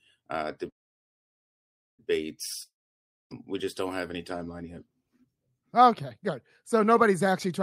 uh, debates. we just don't have any timeline yet. Okay, good. So nobody's actually trying